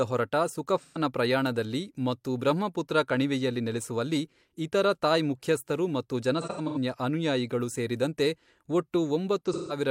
ಹೊರಟ ಸುಕಫಾನ ಪ್ರಯಾಣದಲ್ಲಿ ಮತ್ತು ಬ್ರಹ್ಮಪುತ್ರ ಕಣಿವೆಯಲ್ಲಿ ನೆಲೆಸುವಲ್ಲಿ, ಇತರ ತಾಯ್ ಮುಖ್ಯಸ್ಥರು ಮತ್ತು ಜನಸಾಮಾನ್ಯ ಅನುಯಾಯಿಗಳು ಸೇರಿದಂತೆ ಒಟ್ಟು ಒಂಬತ್ತು ಸಾವಿರ